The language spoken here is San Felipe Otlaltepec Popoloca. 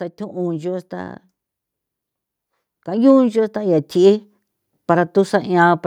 thon 'on yu hasta kai yu nchu sta ya tji para thusa'ian